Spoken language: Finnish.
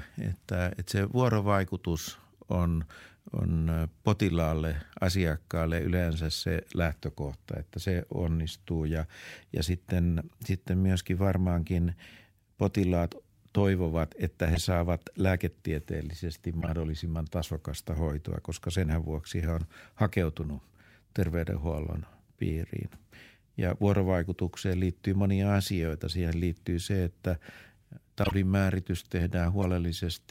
että, että se vuorovaikutus on on potilaalle, asiakkaalle yleensä se lähtökohta, että se onnistuu ja, ja sitten, sitten myöskin varmaankin potilaat toivovat, että he saavat lääketieteellisesti mahdollisimman tasokasta hoitoa, koska senhän vuoksi he on hakeutunut terveydenhuollon piiriin. Ja vuorovaikutukseen liittyy monia asioita. Siihen liittyy se, että taudin määritys tehdään huolellisesti,